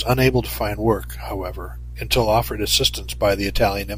unable to find work, however, until offered assistance by the Italian